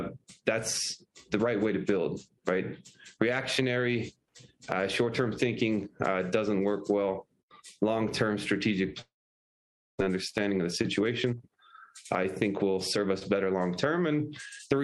that's the right way to build, right? Reactionary uh, Short term thinking uh, doesn't work well. Long term strategic understanding of the situation, I think, will serve us better long term. And the